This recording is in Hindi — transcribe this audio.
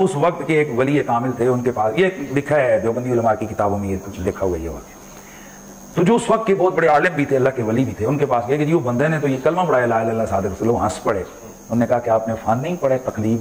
उस वक्त के एक वली कामिल थे उनके पास ये लिखा है जो बंदी की किताबों में ये कुछ लिखा हुआ ये वाक्य तो जो उस वक्त के बहुत बड़े आलिम भी थे अल्लाह के वली भी थे उनके पास गए कि जी वो बंदे ने तो ये कलमा पढ़ाया ला अल्लाह सादर लोग हंस पड़े उन्होंने कहा कि आपने फान नहीं पढ़े तकलीफ